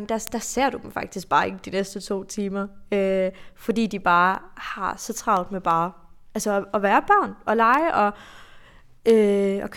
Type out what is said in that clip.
der, der ser du dem faktisk bare ikke de næste to timer. Øh, fordi de bare har så travlt med bare altså at, at være børn, og lege, og, øh, og